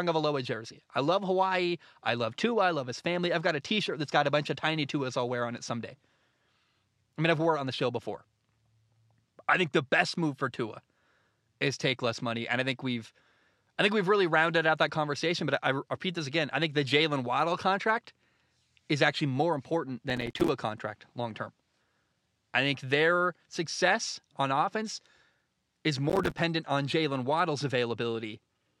Tagovailoa jersey. I love Hawaii. I love Tua. I love his family. I've got a T-shirt that's got a bunch of tiny Tuas I'll wear on it someday. I mean, I've worn it on the show before. I think the best move for Tua is take less money, and I think we've, I think we've really rounded out that conversation. But I, I repeat this again. I think the Jaylen Waddle contract is actually more important than a Tua contract long term. I think their success on offense is more dependent on Jaylen Waddle's availability